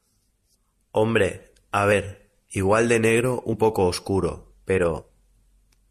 hombre, a ver , igual de negro un poco oscuro , pero...